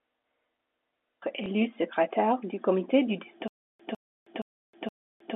Elle est alors élue secrétaire du Comité du district